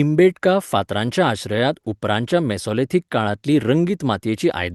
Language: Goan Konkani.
भीमबेटका फातरांच्या आश्रयांत उपरांतच्या मेसोलिथिक काळांतलीं रंगीत मातयेचीं